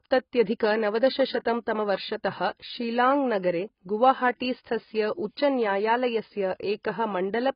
चतुःसप्तत्यधिक नवदशशतं तमवर्षतः शिलाङ्ग नगरे गुवाहाटीस्थस्य उच्चन्यायालयस्य एकः मण्डल